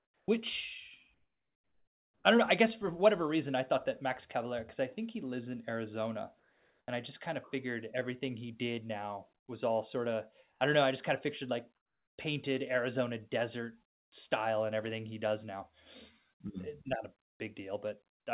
which I don't know. I guess for whatever reason, I thought that Max Cavalera, because I think he lives in Arizona, and I just kind of figured everything he did now was all sort of I don't know. I just kind of pictured like painted Arizona desert style and everything he does now. Mm-hmm. It's not a big deal, but I